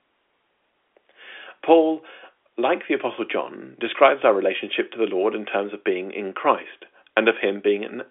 Paul, like the Apostle John, describes our relationship to the Lord in terms of being in Christ, and of him being in,